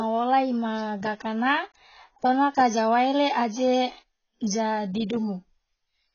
wola ima gakana tonaka ja waele aje ja didumu.